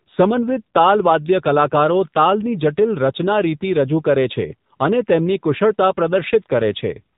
સમન્વિત તાલવાદ્ય કલાકારો તાલની જટિલ રચનારીતિ રજૂ કરે છે અને તેમની કુશળતા પ્રદર્શિત કરે છે.